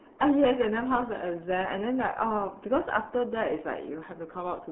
ah yes and then pass the exam and then like ah because after that it's like you have to come out to